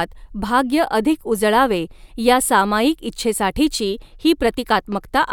भाग्य अधिक उजळावे या सामायिक इच्छेसाठीची ही प्रतीकात्मकता